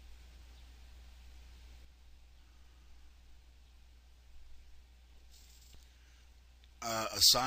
Uh, assign